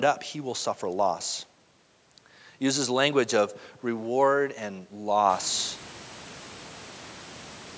up, he will suffer loss. uses language of reward and loss.